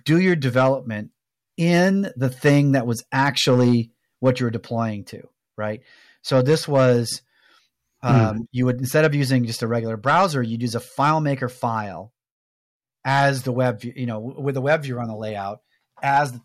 do your development in the thing that was actually what you're deploying to, right? So this was um, mm. you would instead of using just a regular browser, you'd use a FileMaker file as the web, you know, with the web viewer on the layout as the